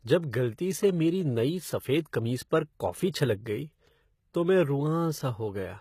जब गलती से मेरी नई सफेद कमीज पर कॉफ़ी छलक गई, तो मैं रुआँसा हो गया।